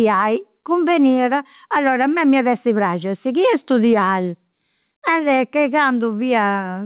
studiai cumbeniat, allora a me mi at essi praxiu a sighiri a studiai, a de che candu fia